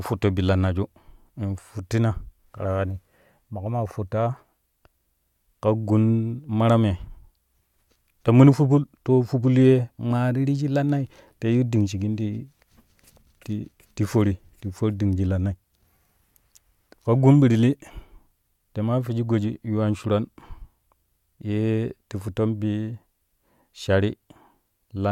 futto bi lannaju in futtina ke ta weyami maƙo maa futtaa ka gun maram ye ta mun fuvul to fuvul ye maa ti ri shi lannai ta yiu ɗing shigi ti ti ti fori ti for ɗing shi lannai ka gun ɓirli te maa fwije goji yuwan shuran ye ti futton bu shari